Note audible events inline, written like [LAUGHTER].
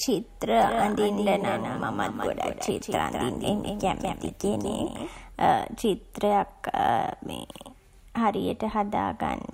චිත්‍ර අඳින්ඩ නම් මමත් ගොඩක් චිත්‍ර අඳින්ඩ එහෙම කැමති කෙනෙක්. [HESITATION] චිත්‍රයක් [HESITATION] මේ හරියට හදාගන්ඩ